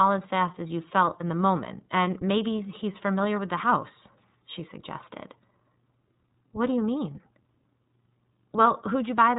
all as fast as you felt in the moment, and maybe he's familiar with the house, she suggested. What do you mean? Well, who'd you buy the